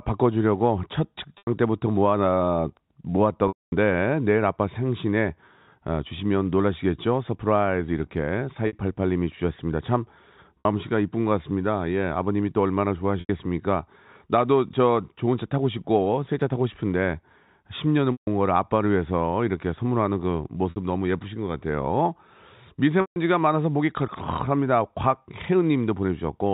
바꿔주려고 첫 직장 때부터 모아나 모았던 건데 내일 아빠 생신에 아, 주시면 놀라시겠죠? 서프라이즈 이렇게 4288님이 주셨습니다. 참 마음씨가 이쁜 것 같습니다. 예, 아버님이 또 얼마나 좋아하시겠습니까? 나도 저 좋은 차 타고 싶고 새 차 타고 싶은데 10년을 모은 걸 아빠를 위해서 이렇게 선물하는 그 모습 너무 예쁘신 것 같아요. 미세먼지가 많아서 목이 컬컬합니다. 곽혜은 님도 보내주셨고